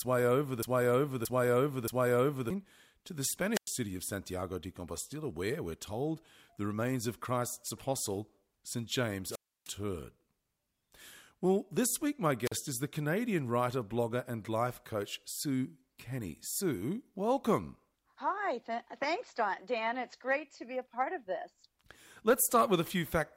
to the Spanish city of Santiago de Compostela, where, we're told, the remains of Christ's apostle, St. James, interred. Well, this week, my guest is the Canadian writer, blogger, and life coach, Sue Kenny. Sue, welcome. Hi, th- thanks, Dan. It's great to be a part of this. Let's start with a few facts